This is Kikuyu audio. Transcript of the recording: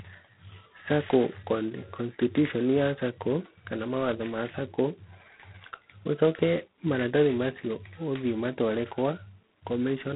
Sacco constitution kana mawatho ma Sacco, ũcoke maratathi macio ũthiĩ ũmatũare kwa Commissioner